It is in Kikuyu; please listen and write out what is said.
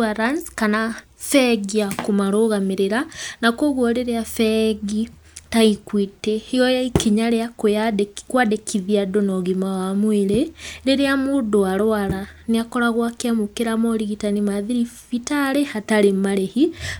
insurance kana bengi ya kũmarũgamĩrĩra, na kogwo rĩrĩa bengi ta Equity yoya ikinya rĩa kwĩyandĩ kwandĩkithia andũ na ũgima wa mwĩrĩ, rĩrĩa mũndũ arũara, nĩ akoragwo akĩamũkĩra morigitani ma thibitarĩ hatarĩ marĩhi,